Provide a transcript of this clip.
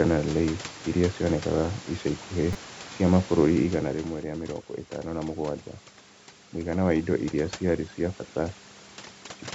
na LAYS iria cionekaga ica ikuhĩ cia mabũrũri igana rĩmwe rĩa mĩrongo ĩtano na mũgwanja (mũigana wa indo iria ciarĩ cia bata